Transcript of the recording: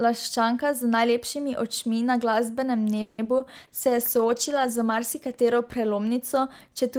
Laščanka z najlepšimi očmi na glasbenem nebu se je soočila z marsikatero prelomnico,